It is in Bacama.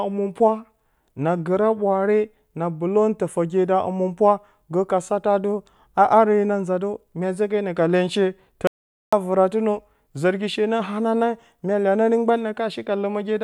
həmɨnpwa na gɨra ɓwaare na bələrən təfəge da həmɨn pwa gə ka sata dɨ a harə hina nza də mya zə ke ne ka iyenshe na vɨratɨnə zɨrgi she nə hananang mya iyanari mban na ka shi ka ləməge